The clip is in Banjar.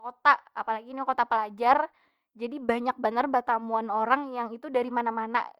kota. Apa lagi ini kota palajar, jadi banyak banar batamuan orang yang itu dari mana- mana.